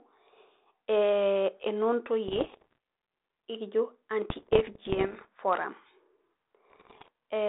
enoo intoyie naa keji anti-FGM ore